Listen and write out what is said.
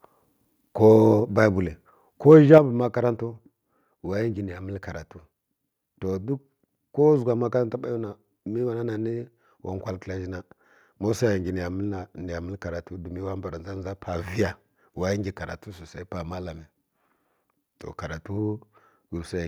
ko bibile ko zhi mbə makaranta wa yi ngi no ya məl karatu to duk ko zwəkə makarata bad yiw na mə wana na ni wa wkə kəla zhi na ma wsai ya ngi ni ya məl na ni ya məl karatu doman wa mbara dʒa dʒa pa viya wa ngi karatu dudai ya malami yi to karatu nə ya